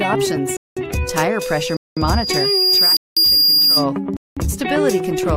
options. Tire pressure monitor, traction control, stability control,